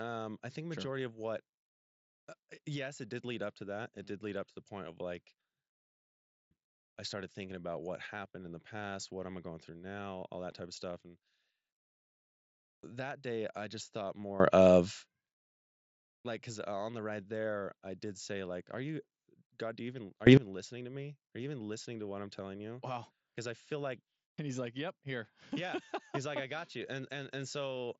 Um I think majority sure. of what uh, yes, it did lead up to that. It did lead up to the point of like I started thinking about what happened in the past, what am I going through now, all that type of stuff and that day I just thought more of like because uh, on the ride there I did say like, "Are you God? Do you even are you even listening to me? Are you even listening to what I'm telling you?" Wow. Because I feel like, and he's like, "Yep, here." yeah, he's like, "I got you," and and and so